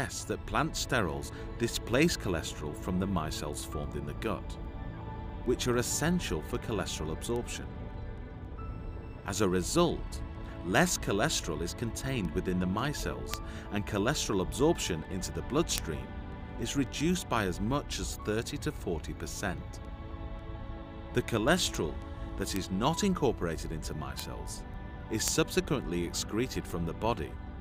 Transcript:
that plant sterols displace cholesterol from the micelles formed in the gut, which are essential for cholesterol absorption. As a result, less cholesterol is contained within the micelles and cholesterol absorption into the bloodstream is reduced by as much as 30 to 40%. The cholesterol that is not incorporated into micelles is subsequently excreted from the body